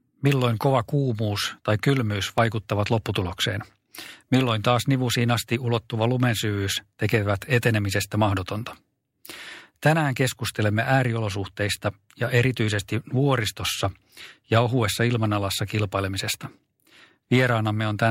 Milloin kova kuumuus tai kylmyys vaikuttavat lopputulokseen? Milloin taas nivusiin asti ulottuva lumensyvyys tekevät etenemisestä mahdotonta? Tänään keskustelemme ääriolosuhteista ja erityisesti vuoristossa ja ohuessa ilmanalassa kilpailemisesta. Vieraanamme on